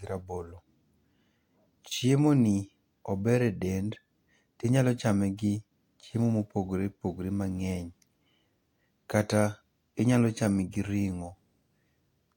gi rabolo. Chiemo ni ober e del to inyalo chame gi chiemo mopogor eopogore mangeny kata inyalo chame gi ringo.